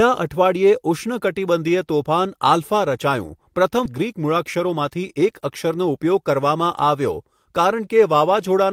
ગયા અઠવાડિયે ઉષ્ણકટિબંધીય તોફાન આલ્ફા રચાયું, પ્રથમ ગ્રીક મૂળાક્ષરોમાંથી એક અક્ષરનો ઉપયોગ કરવામાં આવ્યો કારણ કે વાવાઝોડાંના